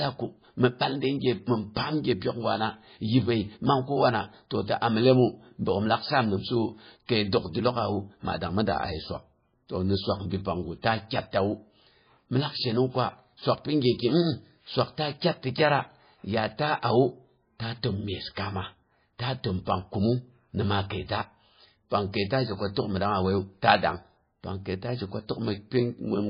da kuƙ mi ɓal dai ge mhu panam ge pyok gwa na, yibai mang kowana. To ta amyellem mu mi lak sam ninsuwu kai dok thilokha wu ma dangmi da aye suwak to ni suwak bi pang guh ta kyaatawu, mi lak she nong ku suwak pi ge ki mh- mh. Swsak ta kyaati kyanda ya ta awu ta tun mess kamaah ta tim pang kumung ni ma kaita. Pang kaita jeko tok mhi dangha wuwaiwu ta dang. Pang kaita jeko tok mi pi nimgwa